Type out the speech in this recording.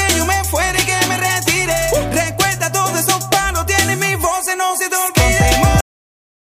yo me fuera y que